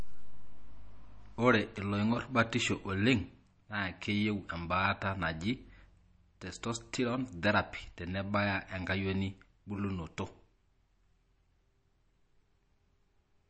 ore iloingor batisho oleng na keyieu embaata naji testosterone therapy tenebaya enkayioni bulunoto.